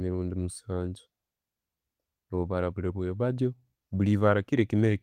mirundi musanju, no'bara buli rwebagyo, buli ebaara kiri ekimera